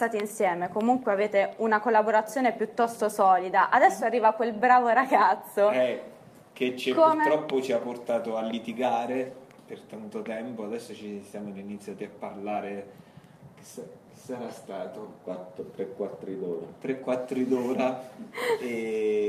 stati insieme, comunque avete una collaborazione piuttosto solida. Adesso arriva quel bravo ragazzo. Eh, che ci come... purtroppo ci ha portato a litigare per tanto tempo, adesso ci siamo iniziati a parlare sarà stato 3-4 d'ora 3-4 d'ora e...